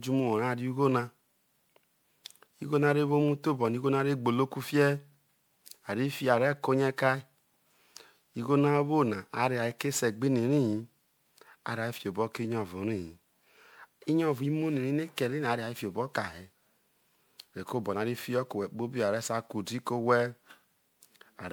jo umuwor ra re ugho na igho no̱ a rewo umuthobo̱nana igho no̱ a re gbolo kifie a re fi a re koye kai igho no̱ a wona a re̱ rehar ke esegbini rai hi a rehai fioboho ke̱ iniovo rai hi inio̱vo imoni rai no̱ a kele rai arehai oboho kar hi reko obo no̱ a re fiho ke̱ owhe kpobi ho̱ a re̱ sai kudi ke̱ owhe, a